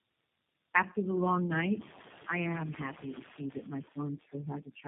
After the long night, I am happy to see that my phone still has a